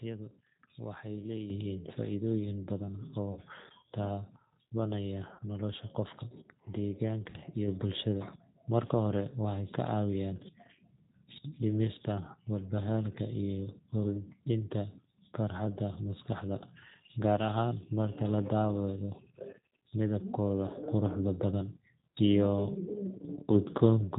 ubaxyadu waxay leeyihiin faa’iidooyin badan oo taabanaya nolosha qofka, deegaanka, iyo bulshada. Marka hore, waxay ka caawiyaan dhimista walbahaarka iyo kordhinta farxadda maskaxda, gaar ahaan marka la daawado midabkooda quruxda badan iyo urtooda